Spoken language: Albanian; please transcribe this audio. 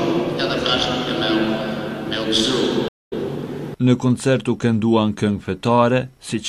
edhe pashën të me më gëzu. Në koncertu kënduan këngë fetare, si